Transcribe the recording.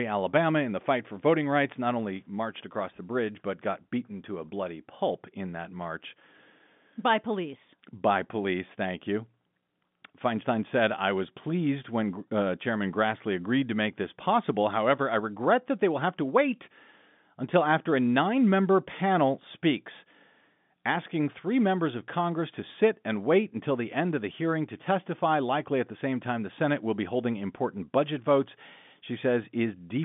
Alabama, in the fight for voting rights, not only marched across the bridge, but got beaten to a bloody pulp in that march. By police. By police, thank you. Feinstein said, I was pleased when uh, Chairman Grassley agreed to make this possible. However, I regret that they will have to wait until after a nine member panel speaks asking three members of Congress to sit and wait until the end of the hearing to testify, likely at the same time the Senate will be holding important budget votes, she says is